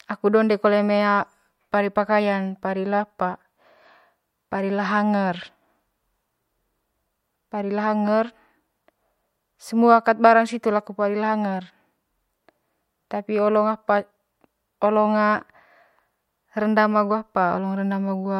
aku donde kole eme pari pakayan pari le hanger pari le hanger semua kat barang situ laku pari le hanger tapi olong apa olong rendam agu apa rendam agu